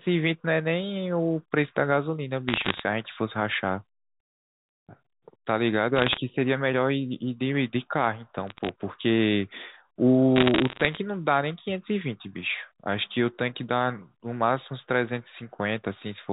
não é nem o preço da gasolina, bicho. Se a gente fosse rachar, tá ligado? Eu acho que seria melhor ir, ir de, de carro, então, pô, porque o, o tanque não dá nem 520 bicho. Acho que o tanque dá no máximo uns 350 assim, se